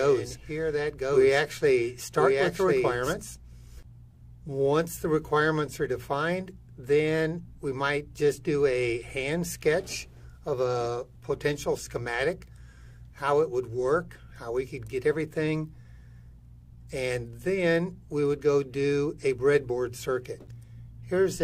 and here that goes. We actually start with the requirements. Once the requirements are defined, then we might just do a hand sketch of a potential schematic, how it would work, how we could get everything and then we would go do a breadboard circuit. Here's